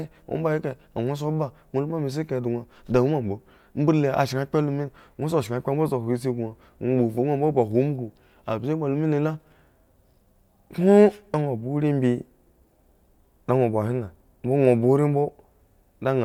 ŋwo la me si kahe boŋ da womambo mbole a shen kphro lu mi ŋwo sha shed kphro mbo hwoisi bon ŋwo ba vhu nwoambo ba hwo umbusu ambze ba lu mi lela kuŋ awo ba urii ebi la ŋuro bo hwin la nwo ba uri mbo la nha